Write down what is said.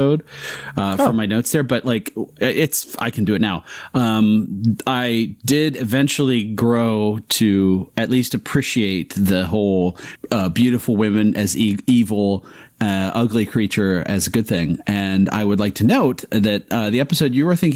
Uh, oh. for my notes there, but like it's I can do it now. Um, I did eventually grow to at least appreciate the whole uh, beautiful women as e- evil. Uh, ugly creature as a good thing. And I would like to note that uh, the episode you were thinking